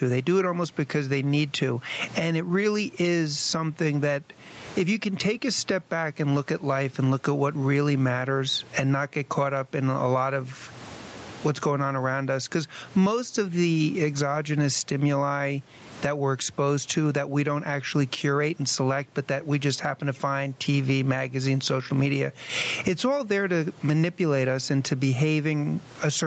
They do it almost because they need to. And it really is something that if you can take a step back and look at life and look at what really matters and not get caught up in a lot of what's going on around us, because most of the exogenous stimuli that we're exposed to that we don't actually curate and select, but that we just happen to find TV, magazine, social media, it's all there to manipulate us into behaving a certain